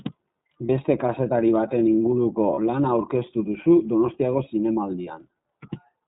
Beste kazetari baten inguruko lana aurkeztuko duzu Donostiako Zinemaldian.